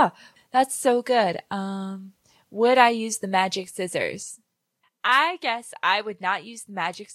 that's so good. Um would I use the magic scissors? I guess I would not use the magic